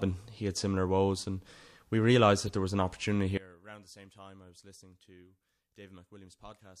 and he had similar woes. And we realized that there was an opportunity here. Around the same time, I was listening to David McWilliams' podcast,